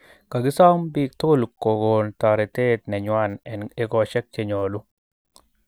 Kagisom piik tugul kogom toretet nenywan en egoshek chenyolu